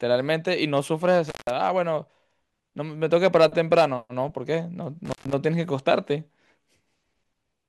literalmente, y no sufres, o sea, ah, bueno, no me me tengo que parar temprano. No, ¿por qué? No, no tienes que acostarte.